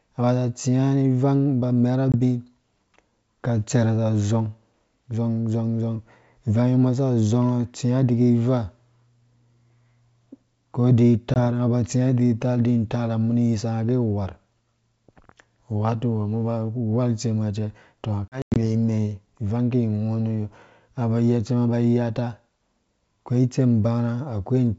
unga aba amɛrha ubii katserh za a zhɔngi zhɔng zhɔng zhɔng ivangɔ umbɔ asaka azhɔng unga atsia idikivaa ko idikitaar, idi untaar ha unga aba atsia idiki ataar, idi untaar ha uwartuwɔ umbɔ aba awar itsema tɔ unga ko woyi imɛ ivang ki iwɔɔ nu yɔ, unga ba ayɔ cɛ mbɔ ba ayata, akoi itsem ubarha akoi